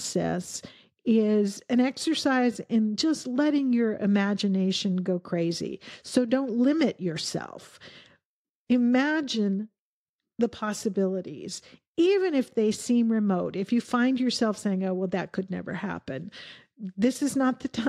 process is an exercise in just letting your imagination go crazy. So don't limit yourself. Imagine the possibilities, even if they seem remote. If you find yourself saying, oh, well, that could never happen, this is not the